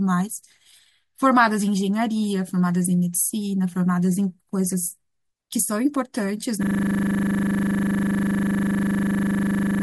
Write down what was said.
mais. Formadas em engenharia, formadas em medicina, formadas em coisas que são importantes, né, conseguiam